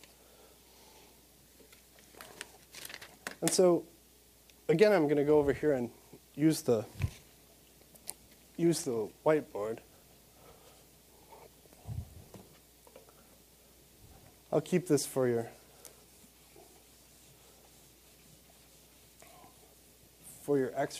And so again, I'm going to go over here and use the use the whiteboard. I'll keep this for your for your